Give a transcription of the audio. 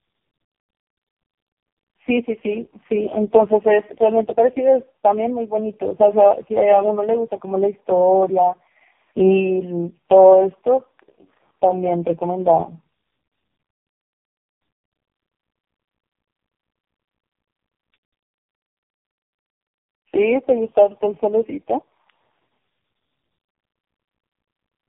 Sí, sí, sí, sí. Entonces es realmente parecido, es también muy bonito. O sea, si a, si a uno le gusta como la historia y l- todo esto, también recomendado. Sí, ¿te gusta harto el solecito?